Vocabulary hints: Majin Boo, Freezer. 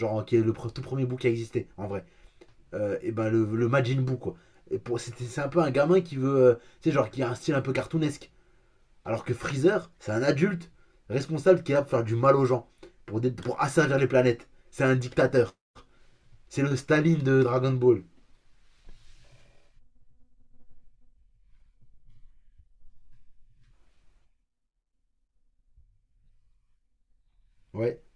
genre, qui est le tout premier Boo qui a existé, en vrai. Euh, et ben, le, le Majin Boo, quoi. C'est un peu un gamin qui veut, euh, tu sais, genre, qui a un style un peu cartoonesque. Alors que Freezer, c'est un adulte responsable qui est là pour faire du mal aux gens, pour, dé- pour asservir les planètes. C'est un dictateur. C'est le Staline de Dragon Ball. Ouais,